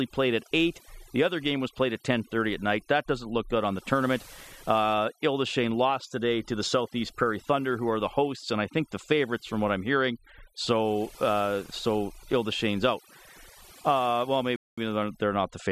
played at 8. The other game was played at 10:30 at night. That doesn't look good on the tournament. Uh, Ile des Chenes lost today to the Southeast Prairie Thunder, who are the hosts and I think the favorites from what I'm hearing. So, uh, so Ile des Chenes's out. Uh, well, maybe they're not the